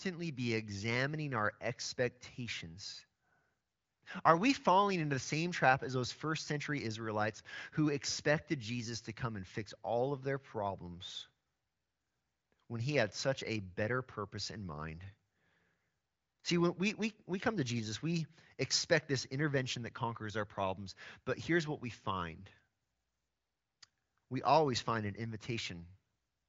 be examining our expectations. Are we falling into the same trap as those first century Israelites who expected Jesus to come and fix all of their problems when he had such a better purpose in mind? See, when we, we, we come to Jesus, we expect this intervention that conquers our problems, but here's what we find we always find an invitation